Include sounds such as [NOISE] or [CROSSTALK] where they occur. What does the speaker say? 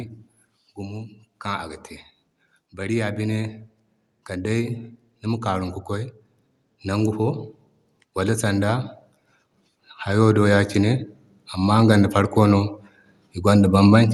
gumo kaŋ aga te. Bari ya bin de kal dai ma kaarum kikoy naŋgu fo wal sanda hayo [UNINTELLIGIBLE] do yaki ne. Amma ŋga da farka wo gwanda bambanci don